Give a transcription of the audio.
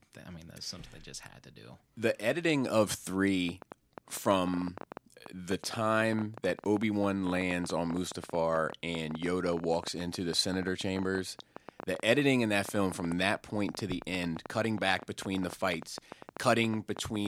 I mean, that's something they just had to do. The editing of three from the time that Obi Wan lands on Mustafar and Yoda walks into the senator chambers, the editing in that film from that point to the end, cutting back between the fights, cutting between